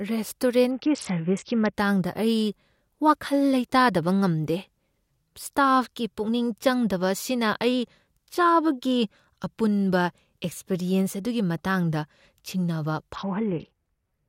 ꯔꯦꯁꯇꯣꯔꯦꯟꯠꯀꯤ ꯁꯔꯕꯤꯁꯀꯤ ꯃꯇꯥꯡꯗ ꯑꯩ ꯋꯥꯈꯜ ꯂꯩꯇꯥꯗꯕ ꯉꯝꯗꯦ, ꯁ꯭ꯇꯥꯐꯀꯤ ꯄꯨꯛꯅꯤꯡ ꯆꯪꯗꯕ ꯑꯁꯤꯅ ꯑꯩ ꯆꯥꯕꯒꯤ ꯑꯄꯨꯟꯕ ꯑꯦꯛꯄꯤꯔꯤꯑꯦꯟꯁ ꯑꯗꯨꯒꯤ ꯃꯇꯥꯡꯗ ꯆꯤꯡꯅꯕ ꯐꯥꯎꯍꯜꯂꯦ꯫